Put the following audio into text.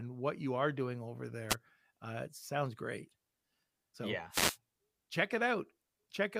and what you are doing over there, uh, it sounds great. So yeah, check it out. Check